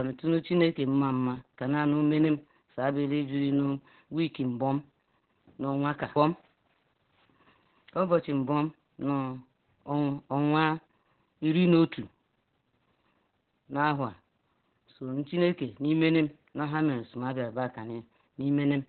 zakanutunu chineke nmanma kana nu omene za ayeyi bu ele heruru week nbom nu onwakan nbom obuchi nbom nu onwa irinuotu nu awhua so chineke nemenem yaha meru simabiaru bakani nemenem